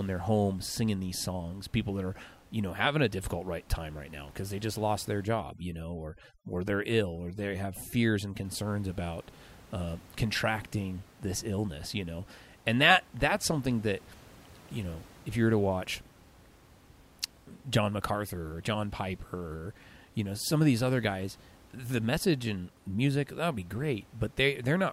in their homes singing these songs, people that are, you know, having a difficult right time right now because they just lost their job, you know, or or they're ill or they have fears and concerns about uh, contracting this illness, you know, and that that's something that, you know, if you were to watch John MacArthur or John Piper or you know some of these other guys the message and music that would be great but they they're not